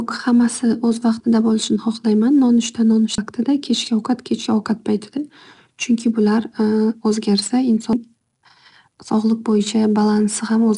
hammasi o'z vaqtida bo'lishini hohlayman. Nonushta nonushta vaqtida, kechki ovqat kechki ovqat paytida. Chunki bular o'zgarsa insonning sog'liq bo'yicha balansi ham